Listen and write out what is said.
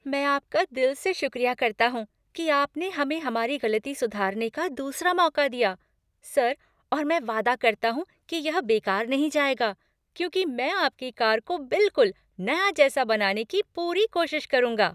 मैं आपका दिल से शुक्रिया करता हूँ कि आपने हमें हमारी गलती सुधारने का दूसरा मौका दिया, सर और मैं वादा करता हूँ कि यह बेकार नहीं जाएगा, क्योंकि मैं आपकी कार को बिलकुल नया जैसा करने की पूरी कोशिश करूंगा!